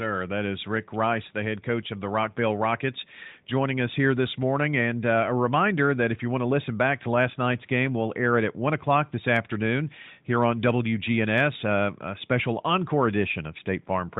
sir. That is Rick Rice, the head coach of the Rockvale Rockets, joining us here this morning. And uh, a reminder that if you want to listen back to last night's game, we'll air it at 1 o'clock this afternoon here on WGNS, uh, a special encore edition of State Farm Prep